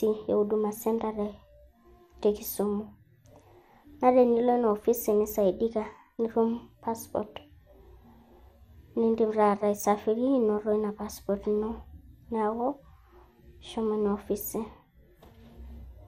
e eduma senta te Kisumu naa tenilo Ina opisi nesaidika nitum paspot, niidim taata aisafiri enoto Ina paspot ino, neeku shomo Ina opisi.